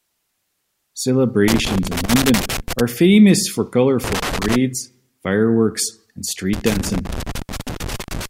Celebrations in London are famous for colourful parades, fireworks, and street dancing.